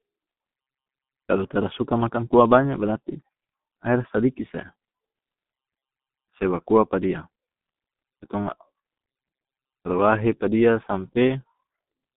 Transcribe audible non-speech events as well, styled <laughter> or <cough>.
kalu tara <noise> suka makang kuah banya berarti aer sadiki saja se bakuah pa dia <noise> itu tong <noise> ruwahe pa dia <noise> sampe <noise>